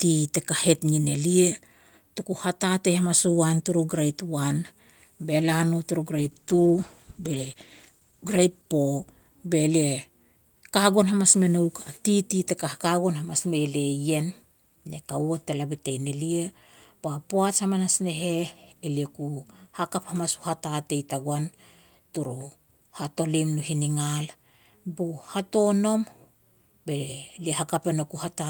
te kahet nin elia, tuku hatatei hamas uan turu grade one, be la no turu grade two, be grade four be lia ka gon hamas me nouk a titi te kaka gon hamas me lia ien, ne kaua te la bitein elia. Ba poaj hamanas ne heh, elia ku hakap hamanas u hatatei tagoan turu hatolim nu hiningal, bu hatonom be lia hakap e nouk u hatatei